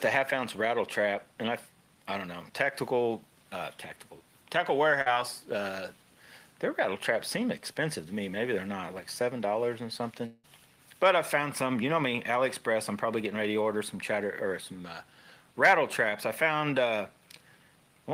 a half ounce rattle trap, and I, I don't know, tactical, uh, tactical, tackle warehouse. Uh, their rattle traps seem expensive to me. Maybe they're not, like seven dollars and something. But I found some. You know me, AliExpress. I'm probably getting ready to order some chatter or some uh, rattle traps. I found. Uh, I